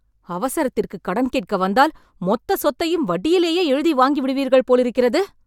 அவசரத்திற்கு கடன் கேட்க வந்தால், மொத்த சொத்தையும் வட்டியிலேயே எழுதி வாங்கிவிடுவீர்கள் போலிருக்கிறது.